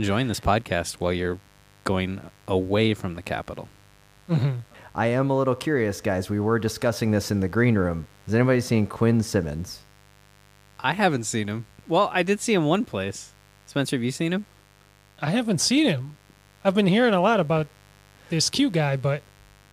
enjoying this podcast while you're going away from the capital. Mm-hmm. I am a little curious, guys. We were discussing this in the green room. Has anybody seen Quinn Simmons? I haven't seen him. Well, I did see him one place. Spencer, have you seen him? I haven't seen him. I've been hearing a lot about this Q guy, but